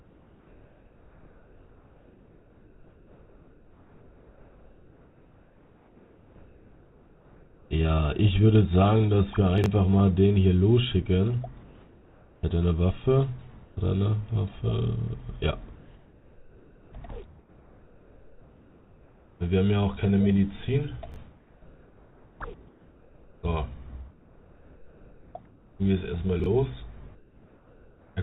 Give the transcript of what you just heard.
Ja, ich würde sagen, dass wir einfach mal den hier losschicken. Hat er eine Waffe? Hat er eine Waffe? Ja. Wir haben ja auch keine Medizin. So. Wir gehst erstmal los.